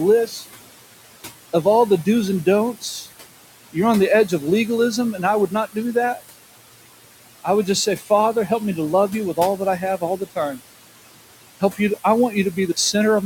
list of all the do's and don'ts, you're on the edge of legalism, and I would not do that. I would just say, Father, help me to love you with all that I have all the time. Help you, to, I want you to be the center of